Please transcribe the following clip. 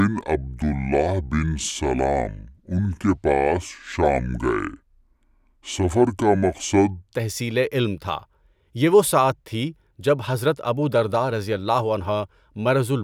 بن عبد اللہ بن سلام ان کے پاس شام گئے۔ سفر کا مقصد تحصیلِ علم تھا۔ یہ وہ ساعت تھی، جب حضرت ابو درداء رضی اللہ عنہ مَرَضُ